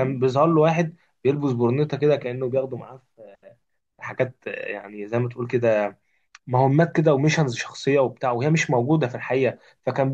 بيظهر له واحد بيلبس برنيطة كده كأنه بياخده معاه في حاجات يعني زي ما تقول كده مهمات كده وميشنز شخصيه وبتاع وهي مش موجوده في الحقيقه فكان